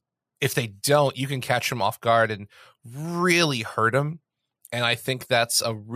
if they don't, you can catch them off guard and really hurt them. And I think that's a